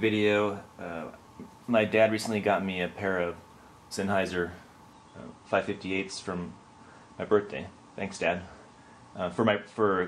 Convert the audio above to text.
video. Uh, my dad recently got me a pair of Sennheiser uh, 558s from my birthday. Thanks, Dad. Uh, for my for